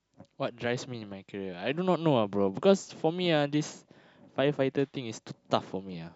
what drives me in my career I do not know ah bro because for me ah this firefighter thing is too tough for me ah